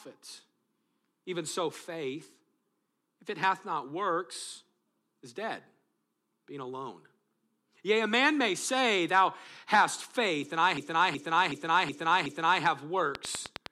profit? Even so, faith, if it hath not works, is dead, being alone. Yea, a man may say, Thou hast faith, and I have works. Show me thy faith without thy